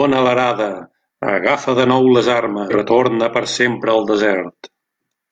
l'arada, agafa de nou les armes, retorna per sempre al desert.